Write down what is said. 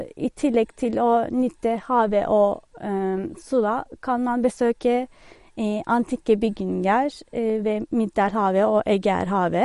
i tillegg til å nyte havet og sola, kan man besøke antikke bygninger ved Middelhavet og Egeerhavet.